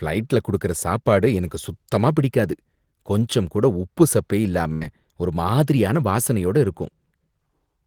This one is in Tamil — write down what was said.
ஃபிளைட்டுல கொடுக்கிற சாப்பாடு எனக்கு சுத்தமா பிடிக்காது. கொஞ்சம் கூட உப்புசப்பே இல்லாம, ஒருமாதிரியான வாசனையோட இருக்கும்.